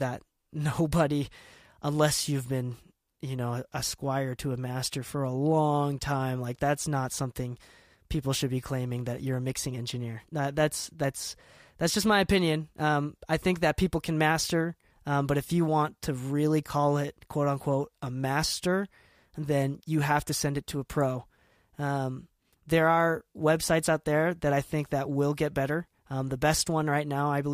that nobody, unless you've been, you know, a, a squire to a master for a long time, like that's not something people should be claiming that you're a mixing engineer. that's that's that's just my opinion. Um, I think that people can master, um, but if you want to really call it "quote unquote" a master, then you have to send it to a pro. Um, there are websites out there that I think that will get better. Um, the best one right now, I